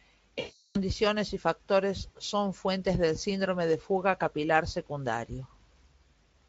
condiciones y factores son fuentes del síndrome de fuga capilar secundario.